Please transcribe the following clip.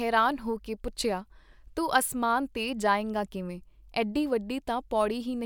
ਹੈਰਾਨ ਹੋ ਕੇ ਪੁੱਛਿਆ, ਤੂੰ ਅਸਮਾਨ ਤੇ ਜਾਏਂਗਾ ਕਿਵੇਂ? ਏਡੀ ਵੱਡੀ ਤਾਂ ਪੌੜੀ ਹੀ